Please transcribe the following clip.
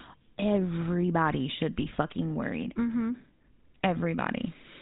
everybody should be fucking worried mm-hmm. everybody